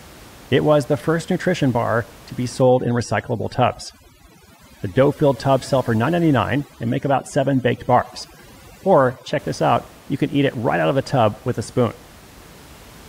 It was the first nutrition bar to be sold in recyclable tubs. The dough filled tubs sell for $9.99 and make about seven baked bars, or, check this out, you can eat it right out of a tub with a spoon.